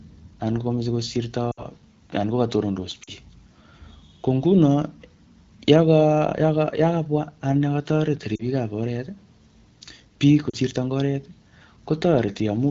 anan ngo katonondos biik. Ko nguno, yakabwa ana yokotoret ribik ab oret, biik kosirto eng oret, kotoreti amu